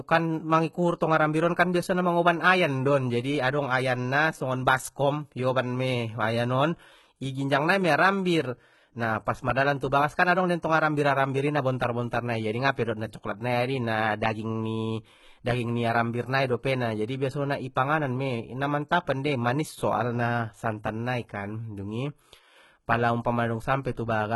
kan mang i kuhur arambir on biasano mangoban ayan don jado adong ayanna songon baskom ioban mei ayan on i ginjang nai mei arambir na pas mardalan tu bagas kan adong dei tong arambir arambir na bontar bontar nai jadi ngape dot na coklat nai adi na daging ni-daging ni arambir nai dopena jadi biasona i panganan mei na mantap an dei manis soalna santan nai kan dungi pala umpamana dung sampe tu bagas